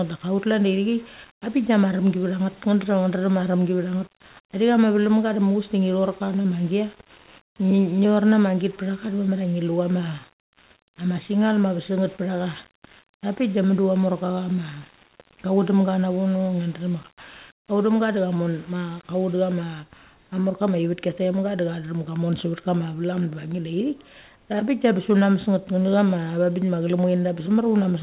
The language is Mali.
nget daka ut klar dia ithichei, abik da abik da arengi vetha nget. Dia iama vlemga de muchuves de ngi thorka nama git petha cha da mamer ia ngi lucha ma singal ma vesenget petha cha. Apik de mudu amar ka cha ma ka chudengem ga na nono ngian drem, chugem ga da cha mon ma cha chudem a ivetki at taimga da mon sevet kamon savet kama vlam diva ngila ithik da bik abes una mes nget ngene cha ma vabik chelemen da bes mamar ia una mes